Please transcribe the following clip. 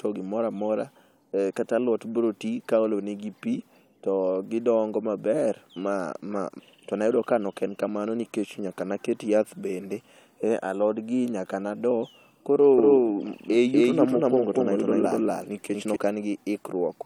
to gimoro amora kata alot biro ti kaolo negi pi to gidongo maber ma maa To nayudo kaok en kamano to nyaka ne aket yath bende ealot gi , nyaka ne ado. Koro e yutona mokuongo to ne ayudo lal nikech ne ok an gi ikruok